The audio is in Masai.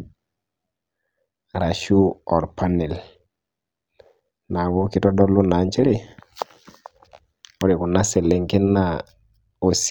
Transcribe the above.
arashu or panel. Naaku kitodolu naa njere ore kuna selenken naa